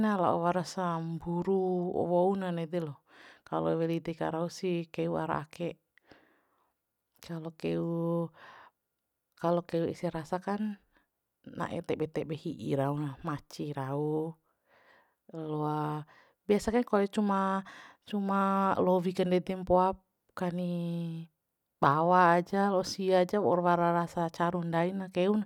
na lao warasa mburu wou na ne de lo kalo weli deka rausi keu ara ake kalo keu kalo keu ese rasa kan na'e tebe tebe hi'i rau na maci rau loa biasa kai kone cuma cuma lowi kandede mpoap kani bawa aja lao sia ja waura wara rasa caru ndaina keu na